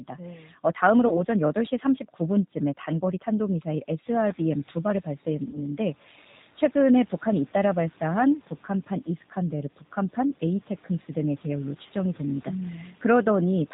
네. 어, 다음으로 오전 8시 39분쯤에 단거리 탄도미사일 SRBM 두 발을 발사했는데 최근에 북한이 잇따라 발사한 북한판 이스칸데르, 북한판 에이테크스 등의 계열로 추정이 됩니다. 음. 그러더니